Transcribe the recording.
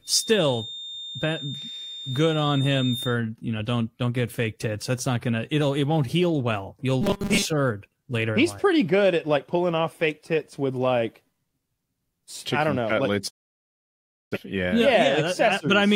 Still, bet, good on him for you know don't don't get fake tits. That's not gonna it'll it won't heal well. You'll look absurd he, later. He's pretty good at like pulling off fake tits with like I don't know, like Yeah, yeah, yeah, yeah accessories. That, but I